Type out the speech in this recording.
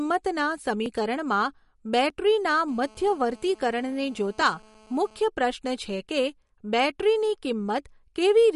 કિંમતના સમીકરણમાં બૅટરીના મધ્યવર્તીકરણને જોતા મુખ્ય પ્રશ્ન છે કે, બૅટરીની કિંમત કેવી